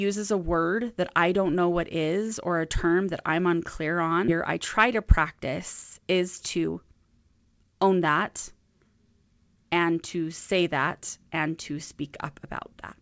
uses a word that I don't know what is or a term that I'm unclear on, I try to practice is to own that and to say that and to speak up about